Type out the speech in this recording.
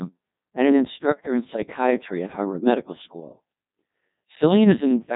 and an instructor in psychiatry at Harvard Medical School. Celine is an